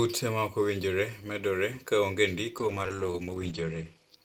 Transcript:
Ute ma ok owinjore medore ka onge ndiko mar lowo mowinjore.